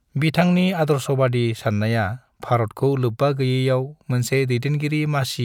बिथांनि आदर्शबादि साननायया भारतखौ लोबबा गैयैआव मोनसे दैदेनगिरिनि मासि